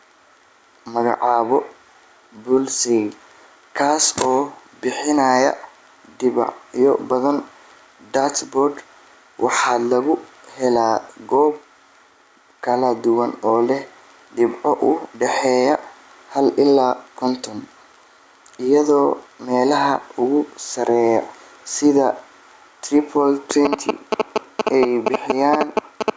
magacaabo bullseye, kaas oo bixinaya dhibco badan. Dartboard-ka waxaa laga helaa goobo kala duwan oo leh dhibco u dhexeeya hal ilaa konton, iyadoo meelaha ugu sarreeya sida triple twenty ay bixinayaan